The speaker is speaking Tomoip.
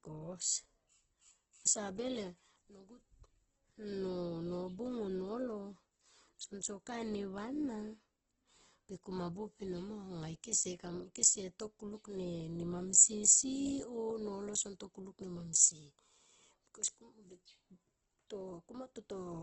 bikos kumasa bele nongut nobung o nolo son so kain neva ana per kuma buop enama anga ike se ike se to kulik ne, ne mamsie so o nolo son to kulik ne mamsie. Bikos kuma, kuma to to